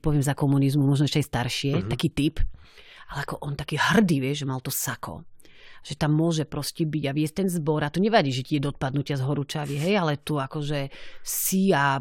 poviem za komunizmu, možno ešte aj staršie, mm-hmm. taký typ, ale ako on taký hrdý, vieš, že mal to sako že tam môže proste byť a viesť ten zbor a to nevadí, že ti je dotpadnutia z horúčavy, hej, ale tu akože si a